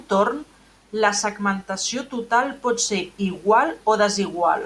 torn, la segmentació total pot ser igual o desigual.